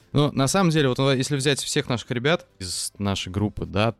Ну, на самом деле, вот ну, если взять всех наших ребят из нашей группы, да,